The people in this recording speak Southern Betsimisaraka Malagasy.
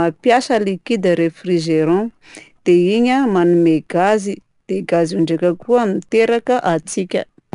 mampiasa likida refrigeron dia iny a manome gazy dia io gazy io ndraika koa miteraka hatsiaka.